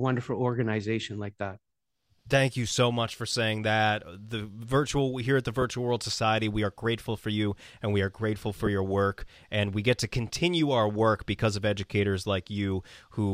wonderful organization like that Thank you so much for saying that. The virtual here at the Virtual World Society, we are grateful for you and we are grateful for your work and we get to continue our work because of educators like you who